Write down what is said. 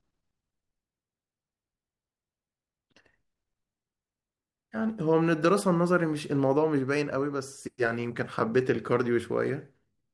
يعني هو من الدراسه النظري مش الموضوع مش باين قوي بس يعني يمكن حبيت الكارديو شويه